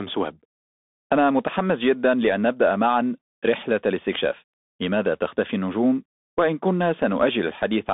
جيمس ويب. أنا متحمس جدا لأن نبدأ معا رحلة الاستكشاف. لماذا تختفي النجوم؟ وإن كنا سنؤجل الحديث